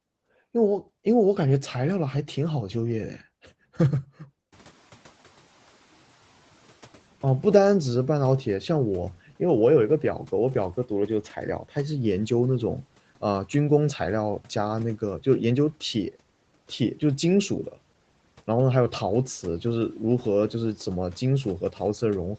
因为我因为我感觉材料了还挺好就业的诶，哦，不单只是半导体，像我，因为我有一个表哥，我表哥读了就是材料，他是研究那种呃军工材料加那个就是研究铁铁就是金属的，然后呢还有陶瓷，就是如何就是什么金属和陶瓷的融